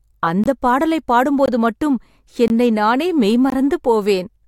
அந்தப் பாடலை பாடும் போது மட்டும் என்னை நானே மெய் மறந்து போவேன்